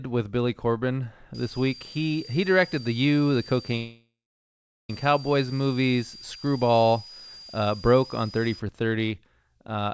with Billy Corben this week. He he directed the U, the Cocaine Cowboys movies, Screwball, uh, Broke on Thirty for Thirty. Uh,